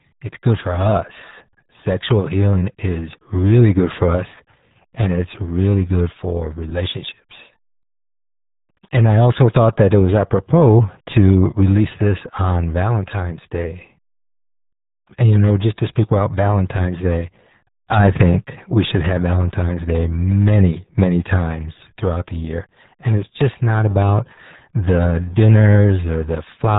It's good for us. Sexual healing is really good for us and it's really good for relationships. And I also thought that it was apropos to release this on Valentine's Day and, you know, just to speak about Valentine's Day, I think we should have Valentine's Day many, many times throughout the year. And it's just not about the dinners or the